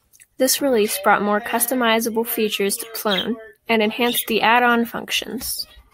This release brought more customizable features to Plone, and enhanced the add-on functions.